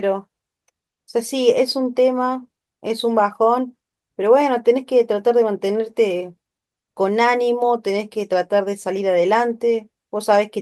pero, o sea, sí, es un tema, es un bajón, pero bueno, tenés que tratar de mantenerte con ánimo, tenés que tratar de salir adelante, vos sabés que